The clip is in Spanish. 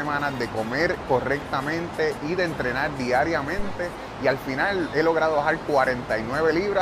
semanas de comer correctamente y de entrenar diariamente y al final he logrado bajar 49 libras.